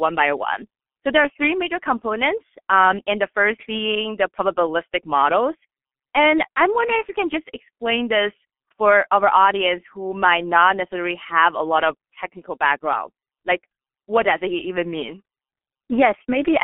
one by one. So there are three major components, um, and the first being the probabilistic models. And I'm wondering if you can just explain this for our audience who might not necessarily have a lot of technical background. Like, what does it even mean? Yes, maybe